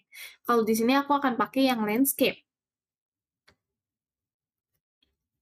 Kalau di sini aku akan pakai yang landscape.